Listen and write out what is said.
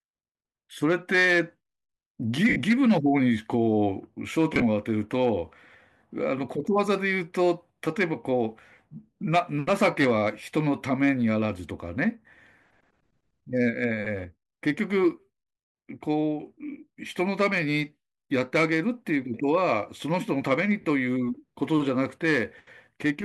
それって、ギ、ギブの方に、こう、焦点を当てると、あの、ことわざで言うと、例えばこう、な、情けは人のためにあらずとかね。ええ、ええ、ええ結局、こう、人のためにやってあげるっていうことは、その人のためにということじゃなくて、結